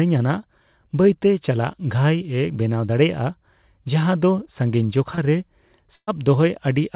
ᱟᱱᱟᱜ, ᱵᱟᱹᱭ ᱛᱮ ᱪᱟᱞᱟᱜ ᱜᱷᱟᱹᱭᱼᱮ ᱵᱮᱱᱟᱣ ᱫᱟᱲᱮᱭᱟᱜᱼᱟ ᱡᱟᱸᱦᱟ ᱫᱚ ᱥᱟᱸᱜᱤᱧ ᱡᱚᱠᱷᱟ ᱨᱮ ᱥᱟᱵ ᱫᱚᱦᱚᱭ ᱟᱹᱰᱤ